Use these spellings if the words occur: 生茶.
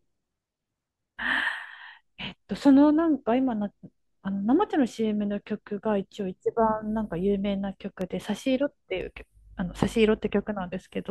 えっと、そのなんか今の、あの生茶の CM の曲が一応一番なんか有名な曲で「差し色」っていう曲あの差し色って曲なんですけ